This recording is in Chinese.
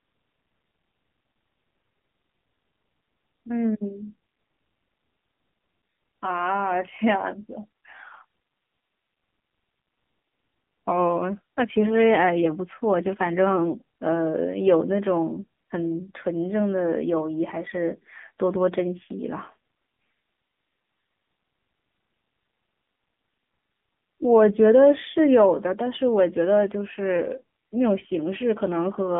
嗯，啊，这样子。哦，那其实呃也不错，就反正呃有那种很纯正的友谊，还是多多珍惜了。我觉得是有的，但是我觉得就是那种形式可能和